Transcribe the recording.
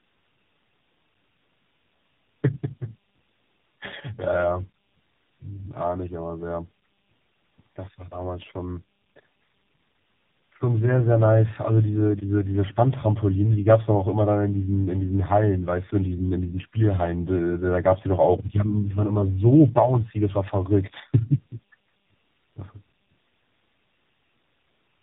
Ja, ja. Hm, Ahne ich aber sehr. Das war damals schon, schon sehr, sehr nice. Also diese, diese, diese Spanntrampoline, die gab es auch immer dann in diesen, in diesen Hallen, weißt du, in diesen, in diesen Spielhallen. Da, da da gab es die doch auch. Die haben, die waren immer so bouncy, das war verrückt. Das-